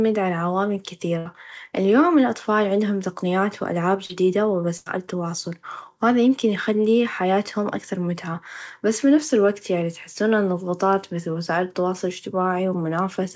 على عوامل كثيره اليوم الأطفال عندهم تقنيات و ألعاب چديده و وسائل تواصل و هذا يمكن يخلي حياتهم أكثر متعه بس في نفس الوقت يعني تحسون إن الظغوطات مثل وسائل التواصل الإچتماعي و المنافسه